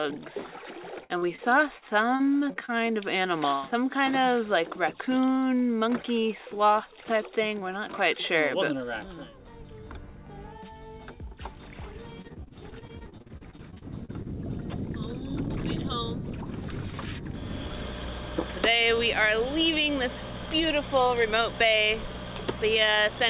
bugs. And we saw some kind of animal, some kind of like raccoon, monkey, sloth type thing. We're not quite sure. It wasn't but, a raccoon. Today we are leaving this beautiful remote bay via uh,